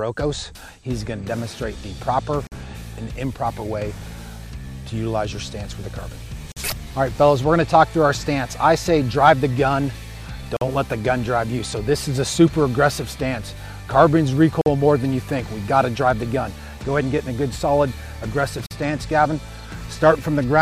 Brokos. He's gonna demonstrate the proper and improper way to utilize your stance with a carbine. All right, fellas, we're gonna talk through our stance. I say drive the gun, don't let the gun drive you. So this is a super aggressive stance. Carbines recoil more than you think. We gotta drive the gun. Go ahead and get in a good, solid, aggressive stance, Gavin. Start from the ground